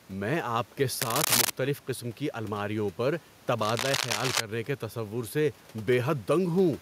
میں آپ کے ساتھ مختلف قسم کی الماریوں پر تبادلہ خیال کرنے کے تصور سے بے حد دنگ ہوں۔